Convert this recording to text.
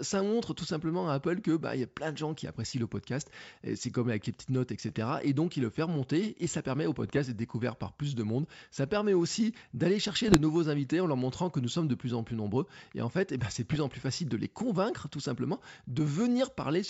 Ça montre tout simplement à Apple que bah il y a plein de gens qui apprécient le podcast. C'est comme avec les petites notes, etc. Et donc il le fait remonter et ça permet au podcast d'être découvert par plus de monde. Ça permet aussi d'aller chercher de nouveaux invités en leur montrant que nous sommes de plus en plus nombreux. Et en fait, eh ben, c'est de plus en plus facile de les convaincre, tout simplement, de venir parler